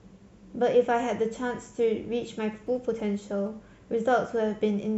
but if I had the chance to reach my full potential results would have been